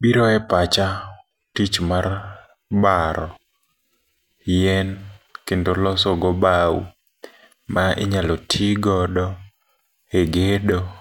Biro e pacha tich mar baro yien kendo losogo bau, ma inyalo ti godo e gedo